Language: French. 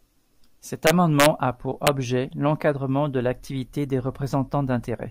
Cet amendement a pour objet l’encadrement de l’activité des représentants d’intérêts.